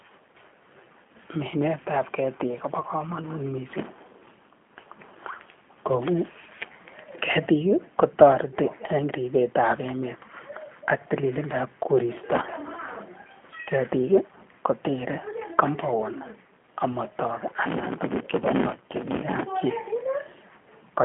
Minet ab ketik kobo komonut missing kouu ketik kotoretii en ribet ab emet ak tililindo ab koristo, ketik kotere compound omotok anan kotugug chebo ungot chemii kapchii